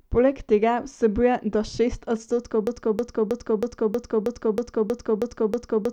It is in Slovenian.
Poleg tega vsebuje do šest odstotkov